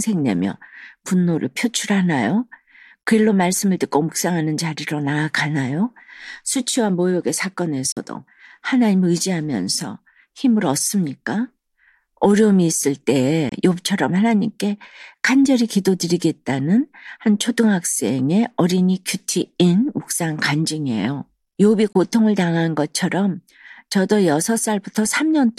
생색내며 분노를 표출하나요? 그 일로 말씀을 듣고 묵상하는 자리로 나아가나요? 수치와 모욕의 사건에서도 하나님 의지하면서 힘을 얻습니까? 어려움이 있을 때 욥처럼 하나님께 간절히 기도드리겠다는 한 초등학생의 어린이 큐티인 묵상 간증이에요. 욥이 고통을 당한 것처럼 저도 6살부터 3년